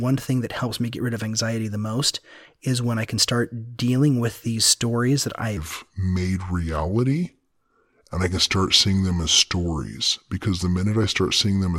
one thing that helps me get rid of anxiety the most is when I can start dealing with these stories that I've made reality and I can start seeing them as stories. Because the minute I start seeing them